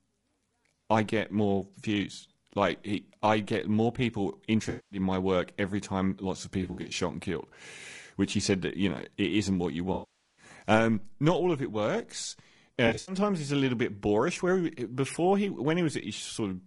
I get more views. Like he, I get more people interested in my work every time lots of people get shot and killed, which he said that you know it isn't what you want. Um, not all of it works. Uh, sometimes it's a little bit boorish. Where he, before he, when he was at his sort of